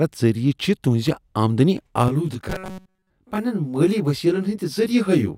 ذٔریعہٕ چھ تہنٛز آمدٔنی آلودٕ کران؟ پنٛنیٚن مٲلی وسٲیلن ہنٛدۍ ذٔریعہٕ ہاو۔